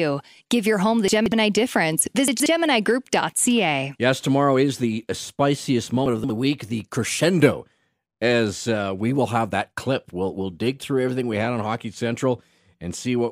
you. Give your home the Gemini difference. Visit GeminiGroup.ca. Yes, tomorrow is the spiciest moment of the week, the crescendo, as uh, we will have that clip. We'll, we'll dig through everything we had on Hockey Central and see what